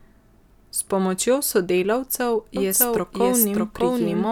S pomočjo sodelavcev je s strokovnim prijemom